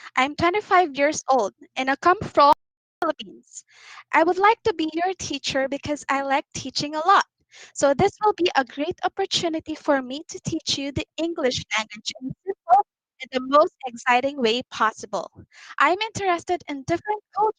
I'm 25 years old and I come from Philippines. I would like to be your teacher because I like teaching a lot. So this will be a great opportunity for me to teach you the English language in simple the most exciting way possible. I'm interested in different cultures